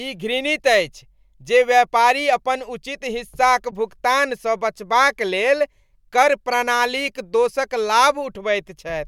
ई घृणित अछि जे व्यापारी अपन उचित हिस्साक भुगतानसँ बचबाक लेल कर प्रणालीक दोषक लाभ उठबैत छथि।